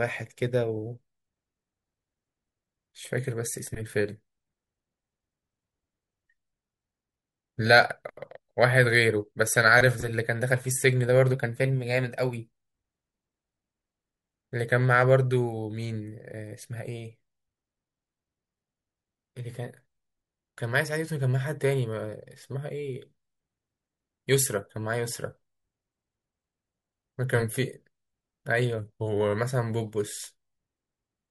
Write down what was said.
واحد كده ومش فاكر بس اسم الفيلم لا واحد غيره بس انا عارف ده اللي كان دخل فيه السجن ده برضو كان فيلم جامد قوي اللي كان معاه برضو مين آه، اسمها ايه اللي كان كان معاه سعاد يوسف كان معاه حد تاني ما... اسمها ايه يسرا كان معاه يسرا وكان في ايوه هو مثلا بوبوس